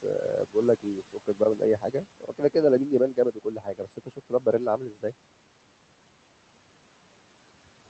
آه، بقول لك ايه فكك بقى من اي حاجه هو كده كده لامين يامال جامد وكل حاجه بس انت شفت لامباريلا عامل ازاي؟